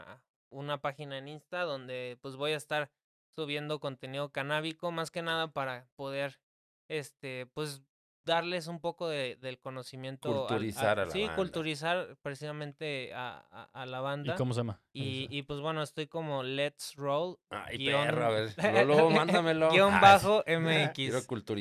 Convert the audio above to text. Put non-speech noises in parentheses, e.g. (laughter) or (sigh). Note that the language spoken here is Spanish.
una página en Insta donde pues voy a estar subiendo contenido canábico, más que nada para poder, este, pues darles un poco de, del conocimiento. Culturizar a, la banda. sí, culturizar precisamente a, a, la banda. ¿Y cómo se llama? Y, y pues bueno, estoy como Let's Roll. Ay, guión, perro, a ver. (laughs) Luego mándamelo. Guión bajo MX. (laughs) Quiero